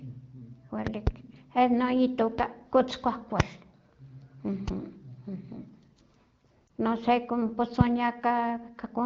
welik, es no itooka kotzkuahkual, no sekonposinia ka ka